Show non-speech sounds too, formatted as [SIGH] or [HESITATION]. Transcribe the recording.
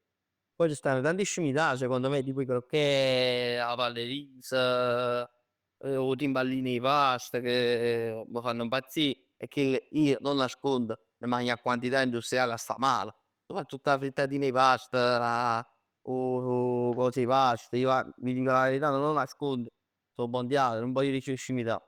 Poj ci stann tante scimità secondo me, tipo 'e crocchè, 'a pall 'e riso, [HESITATION] 'o timballin 'e past, che [HESITATION] m' fann impazzì, e che ij non nascondo, ne magn 'a quantità industriale, 'a sta male. Poj soprattutto 'a frittatin 'e past, 'o cos 'e past, ij vag, vi dico la verità non lo nascondo, so mondiali. Nun vogl dicere scimità.